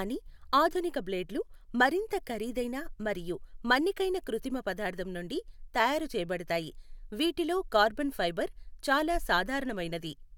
కానీ ఆధునిక బ్లేడ్లు మరింత ఖరీదైన మరియు మన్నికైన కృత్రిమ పదార్థం నుండి తయారు చేయబడతాయి, వీటిలో కార్బన్ ఫైబర్ చాలా సాధారణమైనది.